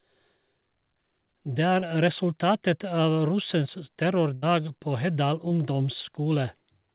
Det er resultatet av russens "terrordag" på Heddal ungdomsskole.